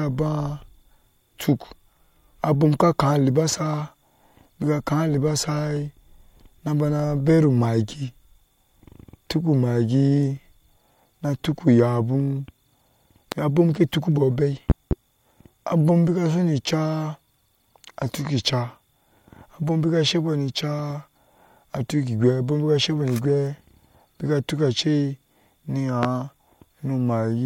bah atuk abom ka kanɛ alibasa beka kamɛ aliba sa na bana bera umagi atuku magi na tuku uya bou abom ke tukuibu bɛ abom beka soni cha ke ukubu cha abom beka saibɔɔ nicha ke tukubu igawi atuku igwai na tuku achɛɛ ni yaŋ ni magi